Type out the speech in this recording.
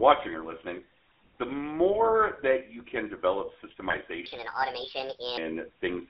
watching or listening, the more that you can develop systemization and automation in things